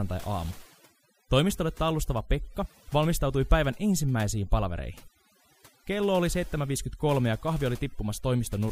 maanantai-aamu. Toimistolle tallustava Pekka valmistautui päivän ensimmäisiin palavereihin. Kello oli 7.53 ja kahvi oli tippumassa toimiston